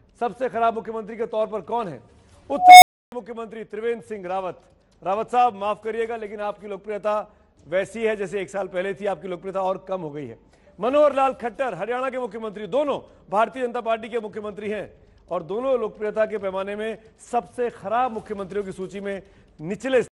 सबसे खराब मुख्यमंत्री के तौर पर कौन है मुख्यमंत्री त्रिवेंद्र सिंह रावत रावत साहब माफ करिएगा लेकिन आपकी लोकप्रियता वैसी है जैसे एक साल पहले थी आपकी लोकप्रियता और कम हो गई है मनोहर लाल खट्टर हरियाणा के मुख्यमंत्री दोनों भारतीय जनता पार्टी के मुख्यमंत्री हैं और दोनों लोकप्रियता के पैमाने में सबसे खराब मुख्यमंत्रियों की सूची में निचले